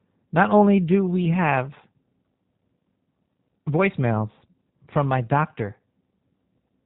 not only do we have voicemails from my doctor.